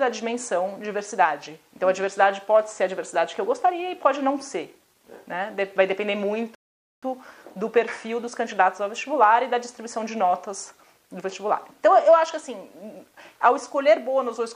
da dimensão diversidade. Então a diversidade pode ser a diversidade que eu gostaria e pode não ser. Né? Vai depender muito do perfil dos candidatos ao vestibular e da distribuição de notas do vestibular. Então eu acho que assim, ao escolher bônus ou